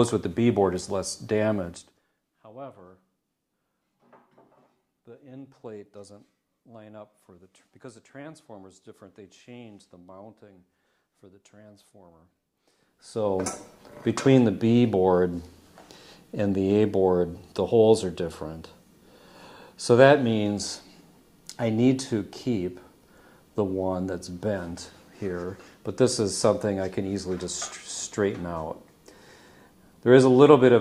with the B board is less damaged. However, the end plate doesn't line up for the, because the transformer is different, they change the mounting for the transformer. So between the B board and the A board, the holes are different. So that means I need to keep the one that's bent here, but this is something I can easily just straighten out. There is a little bit of